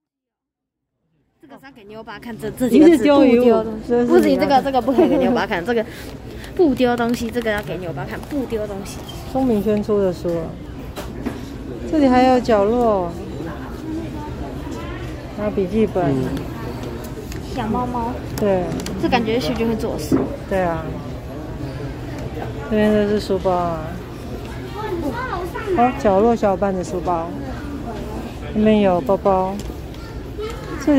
这个是要给牛爸看，这这几个字不丢东西，不行，这个这个不可以给牛爸看，这个不丢东西，这个要给牛爸看不丢东西。钟明轩出的书，这里还有角落，拿笔记本，小猫猫，对，这感觉秀秀会做事，对啊，这边都是书包啊，哦，角落小伙伴的书包，里面有包包。是